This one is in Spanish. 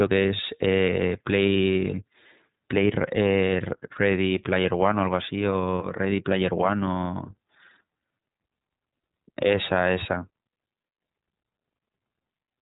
que es eh, Play Play R- eh, R- Ready Player One o algo así, o Ready Player One o esa, esa.